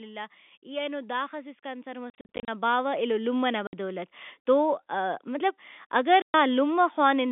للہ ای اینو داخس اسکان سر مسٹ تینا باوہ ایلو لمہ نا بدولت۔ تو مطلب اگر نا لمہ خوانندہ